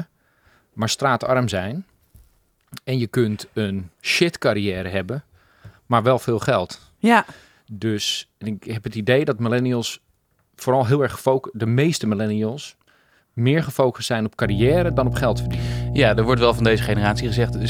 maar straatarm zijn. En je kunt een shit carrière hebben, maar wel veel geld. Ja. Dus ik heb het idee dat millennials vooral heel erg gefocust, de meeste millennials, meer gefocust zijn op carrière dan op geld verdienen. Ja, er wordt wel van deze generatie gezegd: